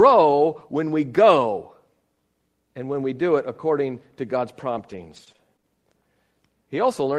grow when we go, and when we do it according to God's promptings. He also learned